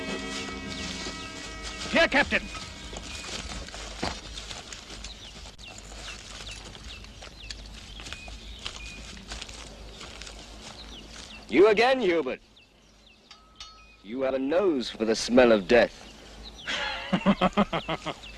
Here, Captain. You again, Hubert. You have a nose for the smell of death.